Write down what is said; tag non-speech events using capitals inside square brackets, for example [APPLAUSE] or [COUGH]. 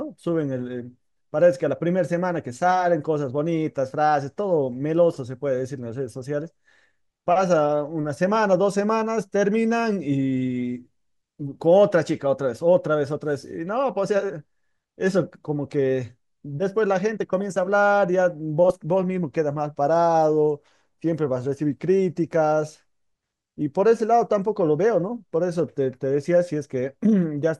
¿no? Suben el, el- parece que a la primera semana que salen cosas bonitas, frases, todo meloso se puede decir en las redes sociales. Pasa una semana, dos semanas, terminan y con otra chica, otra vez, otra vez, otra vez. Y no, pues o sea, eso como que después la gente comienza a hablar, ya vos, vos mismo quedas mal parado, siempre vas a recibir críticas. Y por ese lado tampoco lo veo, ¿no? Por eso te, te decía, si es que [CLEARS THROAT] ya